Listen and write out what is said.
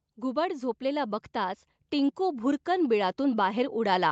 घुबड झॊपलेला बघताच, टिंकू भुरकन बिळातून बाहेर उडाला!